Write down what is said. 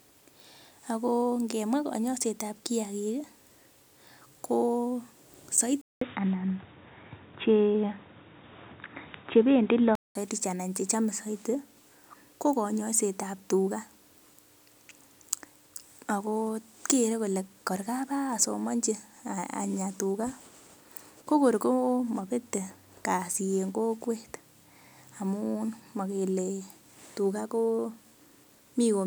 ako ngemwaa konyoiset ab kiagik ih ko soiti anan che chebendii look soiti anan chechome soiti ko konyoiset ab tuga ako kere kole kor kabosomonji anyaa tuga ko kor ko mobete kasit en kokwet amun mokele tuga ko mii